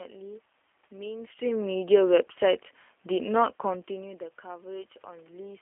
mainstream media websites did not continue the coverage on Lee's